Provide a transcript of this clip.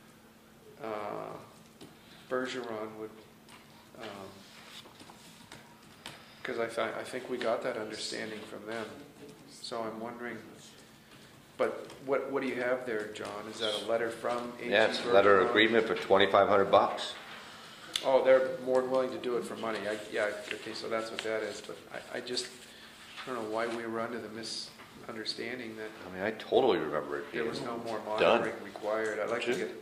uh, Bergeron would, because um, I, th I think we got that understanding from them. So I'm wondering, but what, what do you have there, John? Is that a letter from AG Yeah, it's a letter of agreement for 2,500 bucks. Oh, they're more than willing to do it for money. I, yeah, okay, so that's what that is, but I, I just, I don't know why we were under the mis, understanding that I mean, I totally remember it there was no more done. monitoring required. I'd like to get